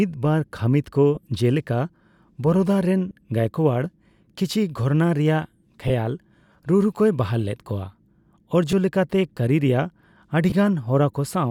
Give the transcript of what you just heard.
ᱢᱤᱫᱵᱟᱨ ᱠᱷᱟᱹᱢᱤᱛ ᱠᱚ, ᱡᱮᱞᱮᱠᱟ ᱵᱚᱨᱳᱫᱟ ᱨᱮᱱ ᱜᱟᱭᱠᱳᱣᱟᱲ, ᱠᱤᱪᱷᱤ ᱜᱷᱚᱨᱟᱱᱟ ᱨᱮᱱᱟᱜ ᱠᱷᱮᱭᱟᱞ ᱨᱩᱼᱨᱩ ᱠᱚᱭ ᱵᱟᱦᱟᱞ ᱞᱮᱫ ᱠᱚᱣᱟ; ᱚᱨᱡᱚ ᱞᱮᱠᱟᱛᱮ ᱠᱟᱹᱨᱤ ᱨᱮᱭᱟᱜ ᱟᱹᱰᱤᱜᱟᱱ ᱦᱚᱨᱟ ᱠᱚ ᱥᱟᱣ